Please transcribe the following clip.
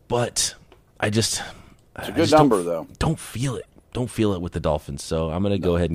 but I just it's a good number don't, though. Don't feel it. Don't feel it with the Dolphins. So I'm going to no. go ahead and